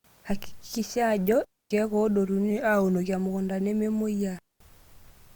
Hakikisha ajo ore irkiek edotuni aunokii emukunda nememoyiaa.